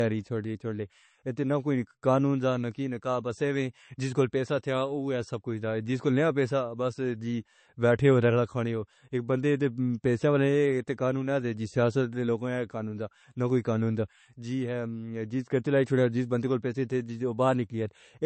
اوکے چھوڑلے چھوڑلے۔ اِتّھے نہ کوئی قانون جاں نہ دی نَقاب۔ اَسے بھی جِس کول پیسا ٹھیا اُوے سب کُچھ دا، جِس کول نیں پیسا بس جی بیٹھے دا رکھلا کھانے۔ اوہ اِک بندے دے پیسے ہوݨ تے قانون اے تے سیاست دے لوک ہوئے قانون دے۔ نہ کوئی قانون دا جی، جِس کرتے لائک چھوڑے، جِس بندے کول پیسے ٹھے، جِس دے باہر نِکلی اے۔